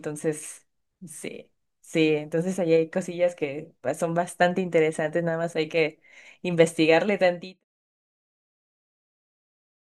Entonces, sí, sí, entonces ahí hay cosillas que pues, son bastante interesantes, nada más hay que investigarle tantito y, y te vuelas la cabeza